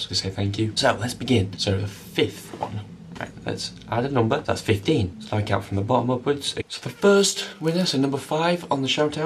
to say thank you. So let's begin. So the fifth one Let's add a number, that's 15. So I count from the bottom upwards. So the first winner, so number 5 on the shoutouts